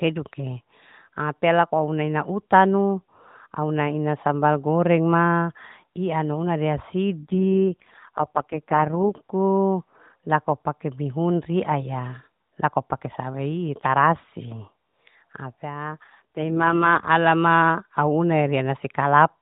keduke ha pea lakou neina utanu au naina sambal goreng ma ianu ria una sidi au pake karuku lako pake bihun riaya lako pake sareie tarasi au pea pei mama alama au une rea nasi kalapa